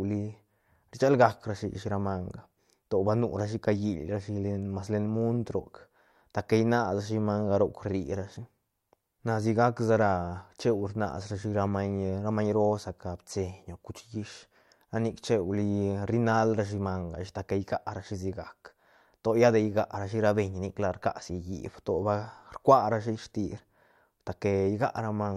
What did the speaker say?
cheuli shel gac rashi ish ra manga to ba nurashi callil rashi mas len munt roc ta que nas shi manga roc rri rashi na sigac sa ra cheu rnasrashi ra maiñ roo sa ca pseiñ o cuch hiish ra nic cheuli rri nal ra shi manga ish ta que giarashi si gac to lla de giarashi ra beñ nic la rcasi lliíb to ba rcua rashi ish tir ta que gia ramanga